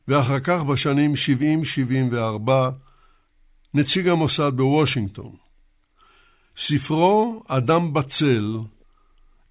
ואחר כך בשנים 70-74 נציג המוסד בוושינגטון. ספרו "אדם בצל"